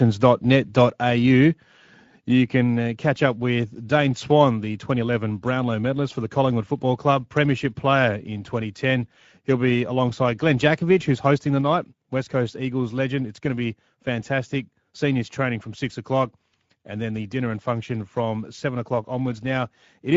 ultimatepromotions.net.au. You can uh, catch up with Dane Swan, the 2011 Brownlow medalist for the Collingwood Football Club, Premiership player in 2010. He'll be alongside Glenn Jakovich, who's hosting the night, West Coast Eagles legend. It's going to be fantastic. Seniors training from 6 o'clock and then the dinner and function from 7 o'clock onwards. Now, it